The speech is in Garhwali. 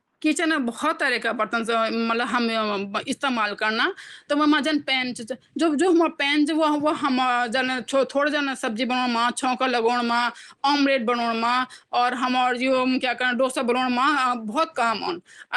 मछली अलावा भी जन ना पाणी माँ रेन, साँप रेन, घड़ियाल रेन, मगरमछ चीन और ऑक्टोपस चीन और एनी कछुआ चीन ये सबब पानी